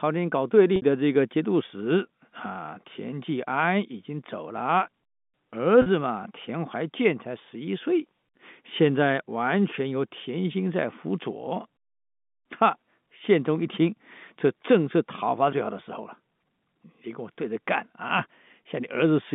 朝廷搞对立的这个节度使啊，田季安已经走了，儿子嘛，田怀建才十一岁，现在完全由田兴在辅佐。哈，宪宗一听，这正是讨伐最好的时候了，你跟我对着干啊，像你儿子十